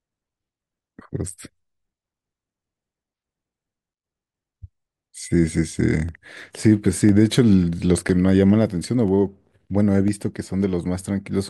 Justo. Sí, sí, sí. Sí, pues sí. De hecho, l- los que me llaman la atención, o bu- bueno, he visto que son de los más tranquilos,